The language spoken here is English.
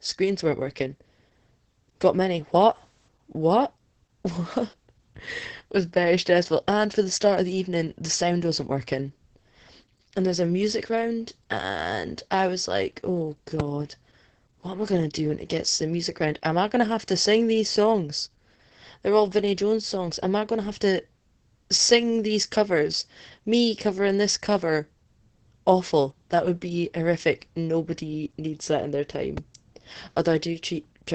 screens weren't working. Got many, what? What? What? was very stressful, and for the start of the evening, the sound wasn't working and there's a music round, and I was like, oh god, what am I going to do when it gets to the music round? Am I going to have to sing these songs? They're all Vinnie Jones songs. Am I going to have to sing these covers? Me covering this cover? Awful. That would be horrific. Nobody needs that in their time. Although I do treat trying